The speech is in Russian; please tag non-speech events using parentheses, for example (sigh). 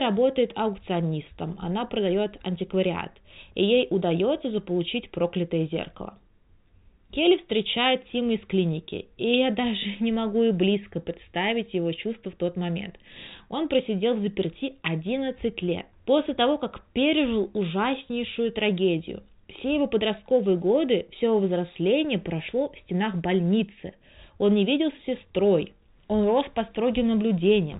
работает аукционистом, она продает антиквариат, и ей удается заполучить проклятое зеркало – Келли встречает Тима из клиники, и я даже (laughs) не могу и близко представить его чувства в тот момент. Он просидел в заперти 11 лет, после того, как пережил ужаснейшую трагедию. Все его подростковые годы, все его взросление прошло в стенах больницы. Он не видел с сестрой, он рос по строгим наблюдениям,